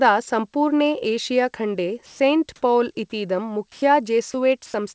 सम्पूर्णे एशियाखण्डे saint Paul इतीदं मुख्या जेसुयेट् संस्था